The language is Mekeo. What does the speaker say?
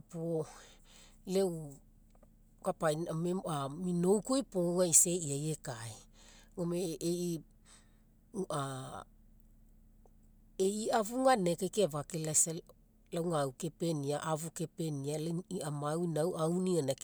puo. leu minou koa iopoga aga isa e'iai ekae. Gome e'i e'i afu ganinagai kefake laisa gau kepenia afua kepenia lau amau inau auni gaina